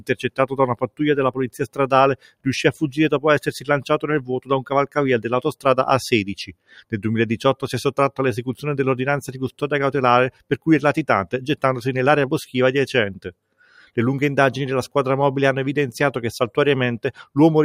intercettato da una pattuglia della polizia stradale, riuscì a fuggire dopo essersi lanciato nel vuoto da un cavalcavia dell'autostrada A16. Nel 2018 si è sottratto all'esecuzione dell'ordinanza di custodia cautelare per cui è latitante gettandosi nell'area boschiva adiacente. Le lunghe indagini della squadra mobile hanno evidenziato che saltuariamente l'uomo